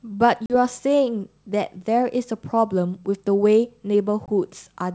but you're saying that there is a problem with the way neighbourhoods are